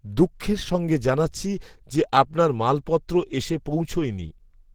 দুঃখের সঙ্গে জানাচ্ছি যে, আপনার মালপত্র এসে পৌঁছয়নি।